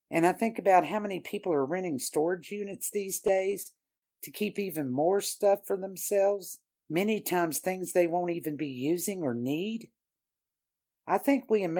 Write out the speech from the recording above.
and I think about how many people are renting storage units these days to keep even more stuff for themselves, many times things they won't even be using or need, I think we